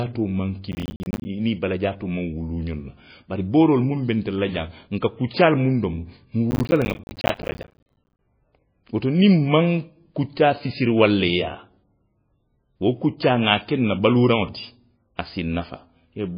maŋ kiliŋ, i, i niŋ i balajaatoo maŋ wuluu ňoŋ na. Bari booroolu munnu be ntelu la jaŋ, nka kuccaalu munnu domo. nwuluuta le nŋa kuccaa tara jaŋ. Woto niŋ nmaŋ kuccaa fisiriwalleeyaa. wo kuccaa nŋa a ke nna baluuraŋo ti, a si nnafaa. E, bii